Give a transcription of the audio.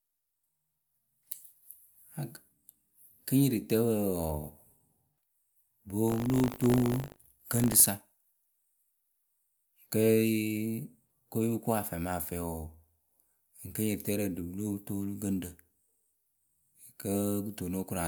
Kɨŋyɩrɩtǝ wɔɔ, ŋpǝ pɨ lóo toŋ gɨŋrǝ sa kǝ́ yóo ko afɛɛ mǝ afɛɛ wɔɔ, kɨŋyɩrɩtǝ ŋ nóo toolu gɨŋrǝ kǝ́ kɨto wǝ́ ŋ́ nóo koru a